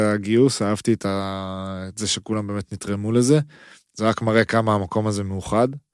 הגיוס, אהבתי את, ה... את זה שכולם באמת נתרמו לזה. זה רק מראה כמה המקום הזה מאוחד.